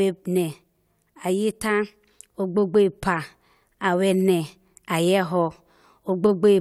awene ayeta, ogbogbo epa awene ayeho, ogbogbo